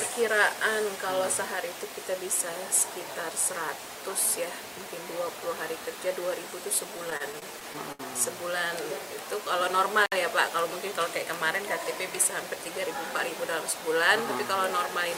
Perkiraan kalau hmm. sehari itu kita bisa sekitar 100 ya, mungkin 20 hari kerja 2000 itu sebulan. Hmm. Sebulan itu kalau normal ya Pak, kalau mungkin kalau kayak kemarin KTP bisa hampir 3000 4000 dalam sebulan, hmm. tapi kalau normal ini